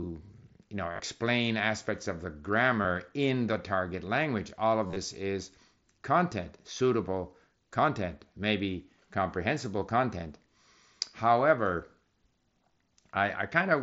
you know explain aspects of the grammar in the target language. All of this is content, suitable content, maybe comprehensible content. However, I, I kind of